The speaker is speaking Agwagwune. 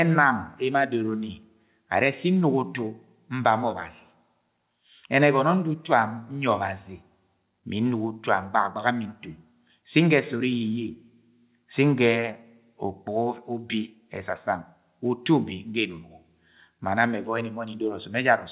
nam emo adoro ni are se nnugo utu nba me Ọbazi, yẹnẹ ẹgọnọ yẹ nda utuam. Nyi Ọbazi mi nnugo utu gbagagbe go nmi nto. Sẹ nga sọọd eyeye, sẹ ngẹ ukpuga ubi ẹsasạng uru ubi nga enunugo ma nam mẹ ẹvoi ni nbọni ndoro ọsọm ẹjara